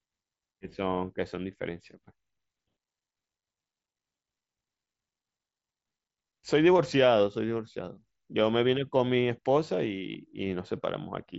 que son, que son diferencias. Soy divorciado, soy divorciado. Yo me vine con mi esposa y, y nos separamos aquí